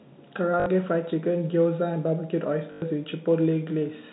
Karaage Fried Chicken Gyoza and Barbecued Oysters with Chipotle Glaze